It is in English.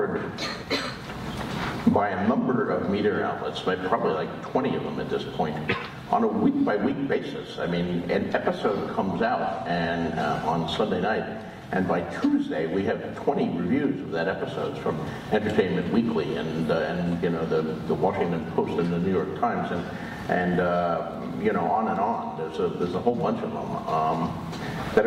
by a number of media outlets, maybe probably like 20 of them at this point, on a week-by-week -week basis. I mean, an episode comes out and uh, on Sunday night, and by Tuesday, we have 20 reviews of that episodes from Entertainment Weekly and, uh, and you know, the, the Washington Post and the New York Times and, and uh, you know, on and on. There's a, there's a whole bunch of them um, that